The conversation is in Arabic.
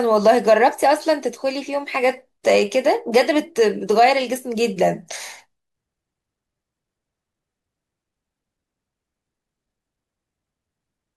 والله جربتي اصلا تدخلي فيهم حاجات كده بجد بت... بتغير الجسم جدا